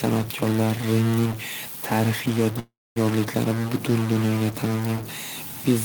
san'atkorlar rimning tarixiy yodgorliklari butun dunyoga tanilgan pizza